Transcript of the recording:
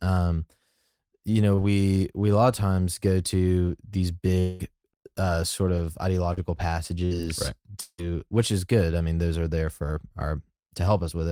Um, you know, we we a lot of times go to these big uh, sort of ideological passages right. to which is good. I mean, those are there for our to help us with